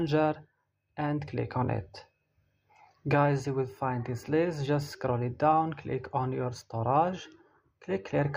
and click on it. Guys, you will find this list. Just scroll it down, click on your storage, click clear